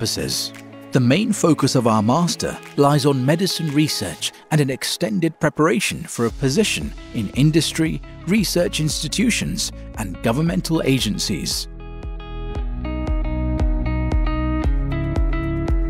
campuses. The main focus of our master lies on medicine research and an extended preparation for a position in industry, research institutions, and governmental agencies.